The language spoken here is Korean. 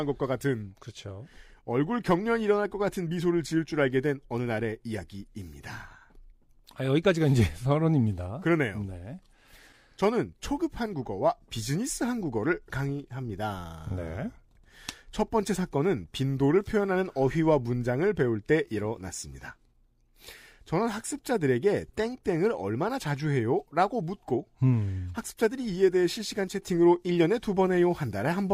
것과 같은 그렇죠. 얼굴 경련이 일어날 것 같은 미소를 지을 줄 알게 된 어느 날의 이야기입니다. 아, 여기까지가 이제 서론입니다. 그러네요. 네. 저는 초급 한국어와 비즈니스 한국어를 강의합니다. 네. 첫 번째 사건은 빈도를 표현하는 어휘와 문장을 배울 때 일어났습니다. 저는 학습자들에게 땡땡을 얼마나 자주 해요? 라고 묻고 음. 학습자들이 이에 대해 실시간 채팅으로 1년에 두 번 해요, 한 달에 한